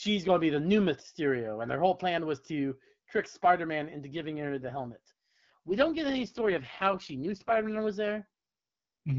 she's going to be the new Mysterio, and their whole plan was to trick Spider Man into giving her the helmet. We don't get any story of how she knew Spider Man was there.